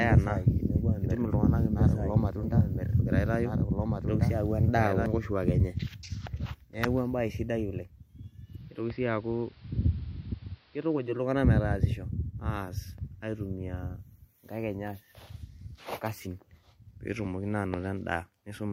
ena etum iltung'anak impisai nepuo amirr enare kulo matunda ogira aitau nitoki sii aaku endaa onkoshuak enye neeku embaye sidai oleng nitoki sii aaku kitukuj iltung'anak metaasisho aas aitumia inkaik enye aas ikasin petumoki naa anoto endaa nisum